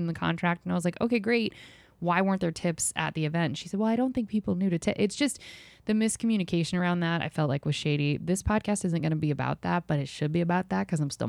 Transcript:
in the contract. And I was like, okay, great why weren't there tips at the event? She said, Well, I don't think people knew to tip. It's just the miscommunication around that I felt like was shady. This podcast isn't going to be about that, but it should be about that because I'm still